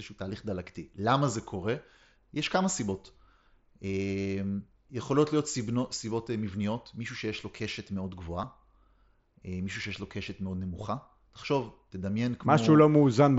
איזשהו תהליך דלקתי. למה זה קורה? יש כמה סיבות. אה, יכולות להיות סיבנו, סיבות אה, מבניות, מישהו שיש לו קשת מאוד גבוהה, אה, מישהו שיש לו קשת מאוד נמוכה. תחשוב, תדמיין כמו... משהו לא מאוזן